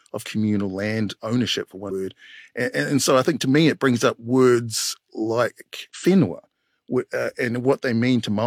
of communal land ownership, for want word. And, and so I think to me it brings up words like whenua, uh, and what they mean to